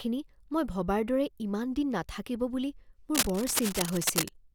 মই ভবাৰ দৰে ইমান দিন নাথাকিব বুলি মোৰ বৰ চিন্তা হৈছিল